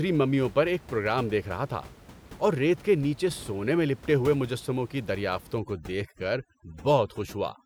ممیوں پر ایک پروگرام دیکھ رہا تھا اور ریت کے نیچے سونے میں لپٹے ہوئے مجسموں کی دریافتوں کو دیکھ کر بہت خوش ہوا۔